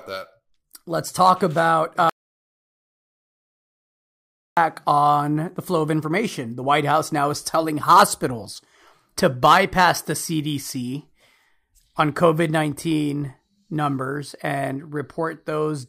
that. Let's talk about, attack on the flow of information. The White House now is telling hospitals to bypass the CDC on COVID 19 numbers and report those